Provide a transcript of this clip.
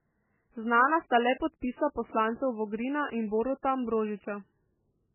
Znana sta le podpisa poslancev Vogrina in Boruta Ambrožiča.